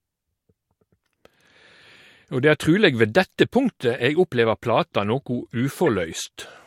Og det er truleg ved dette punktet eg opplever plata noko uforløyst.